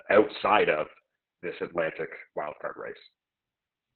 outside of this Atlantic wildcard race.